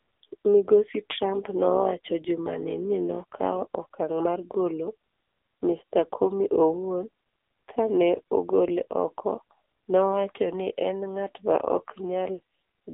"""Migosi Trump nowacho jumani ni nokawo okang' mar golo Mr Comey owuon, Ka ne ogole oko, nowacho ni en ng’at ma ok nyal